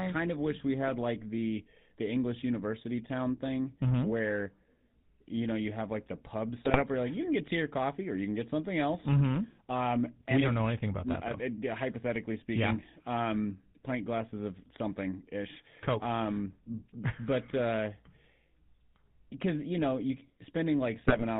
I kind of wish we had like the the English University Town thing mm-hmm. where you know you have like the pub set up where like you can get tea or coffee or you can get something else. Mm-hmm. Um, we don't know anything about that though. Uh, hypothetically speaking, yeah. um, pint glasses of something ish. Coke. Um, but. Uh, because you know you spending like seven